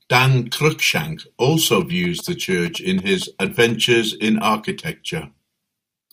Dan Cruickshank also views the church in his "Adventures in Architecture".